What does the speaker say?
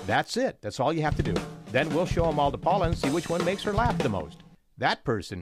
That's it. That's all you have to do. Then we'll show them all to Paula and see which one makes her laugh the most. That person